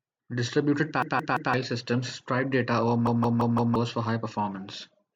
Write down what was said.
Distributed parallel file systems stripe data over multiple servers for high performance.